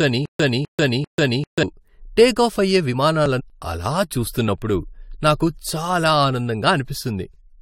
Takeoff అయ్యే విమానాలను అలా చూస్తూన్నప్పుడు నాకు చాలా ఆనందంగా అనిపిస్తుంది.